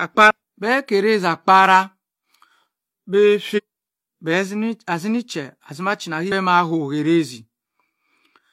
aza kpara bishi bhe zini che azima chinaa abeh mah ho erazy